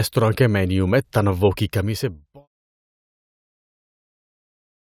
restaurant کے menu میں تنوع کی کمی سے بہت مایوس ہوں اور یہ ایک دہائی سے